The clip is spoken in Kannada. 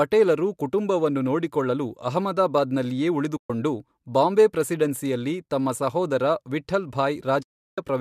ಪಟೇಲರು ಕುಟುಂಬವನ್ನು ನೋಡಿಕೊಳ್ಳಲು ಅಹಮದಾಬಾದ್ನಲ್ಲಿಯೇ ಉಳಿದುಕೊಂಡು, ಬಾಂಬೆ ಪ್ರೆಸಿಡೆನ್ಸಿಯಲ್ಲಿ ತಮ್ಮ ಸಹೋದರ ವಿಠ್ಠಲ್ ಭಾಯ್ ರಾಜಕೀಯ